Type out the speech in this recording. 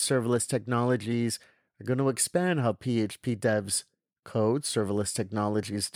serverless technologies are going to expand how PHP devs code. Serverless technologies